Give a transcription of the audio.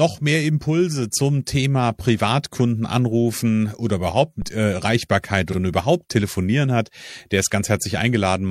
noch mehr Impulse zum Thema Privatkunden anrufen oder überhaupt äh, Reichbarkeit und überhaupt telefonieren hat, der ist ganz herzlich eingeladen,